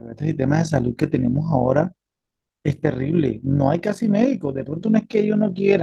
este sistema de salud que tenemos ahora Es terrible, no hay casi médicos, de pronto no es que ellos no quieran,